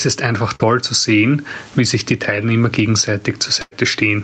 ist einfach toll zu sehen, wie sich die Teilnehmer gegenseitig zur Seite stehen.